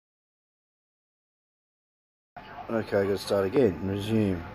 Okay, I gotta start again. Resume.